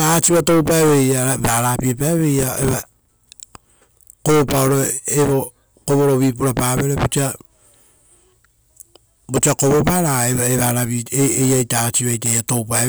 asiva toupee verera ora varapie paeveira, kopaoro evo kovorovita purapaoro, vosa kovopa raevara eiraita asiva iria toupaevere